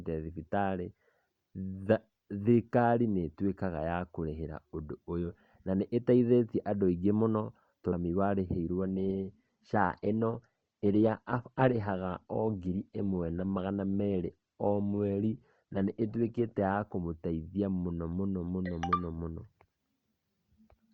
thibitarĩ, thirikari nĩ ĩtuĩkaga ya kũrĩhĩra ũndũ ũyũ, na nĩ ĩteithĩtie andũ aingĩ mũno, tondũ nĩmarĩhĩirwo nĩ SHA, ĩria marĩhĩte na nĩ ituĩkĩye ya kũmũteithia mũno mũno mũno.